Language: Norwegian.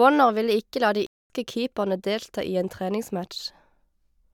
Bonner ville ikke la de irske keeperne delta i en treningsmatch.